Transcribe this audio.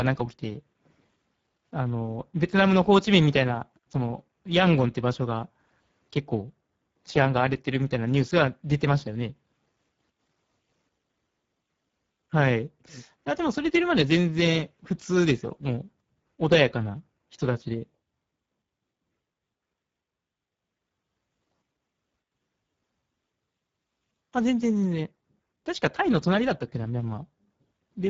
かなんか起きて、あの、ベトナムのホーチミンみたいな、その、ヤンゴンって場所が結構治安が荒れてるみたいなニュースが出てましたよね。はい。いや、でもそれ出るまで全然普通ですよ。もう、穏やかな人たちで。あ、全然全然。確かタイの隣だったっけな、ミャンマー。で、